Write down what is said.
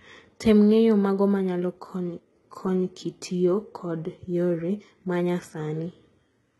tem ng'eyo mago manyalo kony kitiyo kod yore manyasani